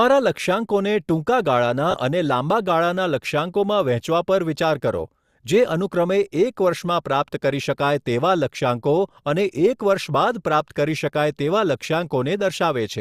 તમારા લક્ષ્યાંકોને ટૂંકા ગાળાના અને લાંબા ગાળાના લક્ષ્યાંકોમાં વહેંચવા પર વિચાર કરો, જે અનુક્રમે એક વર્ષમાં પ્રાપ્ત કરી શકાય તેવા લક્ષ્યાંકો અને એક વર્ષ બાદ પ્રાપ્ત કરી શકાય તેવા લક્ષ્યાંકોને દર્શાવે